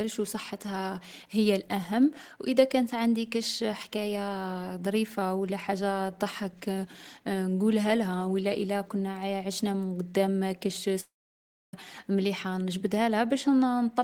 و صحتها هي الأهم. و ادا كانت عندي كاش حكاية ظريفة و لا حاجة ضحّك نقولهالها، و لا إلا كنا عـ عشنا من قدام كاش مليحة، نجبدها لها باش نـ نطلّع